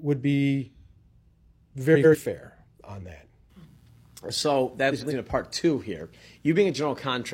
would be very fair on that. So that leads me to part two here. You being a general